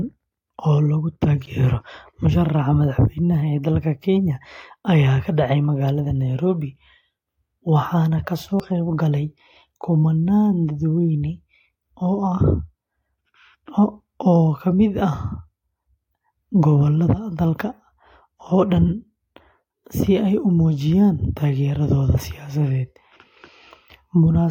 oo lagu taageerayo musharraxa madaxweyne ee dalka Kenya ayaa ka dhacay magaalada nairobi , waxaana ka soo qayb galay kumannaan dadweyne ah oo ka kala yimid gobollada dalka oo dhan si ay u muujiyaan taageeradooda siyaasadeed.